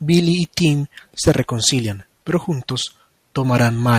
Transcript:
Billy y Tim se reconcilian, pero juntos tomarán malas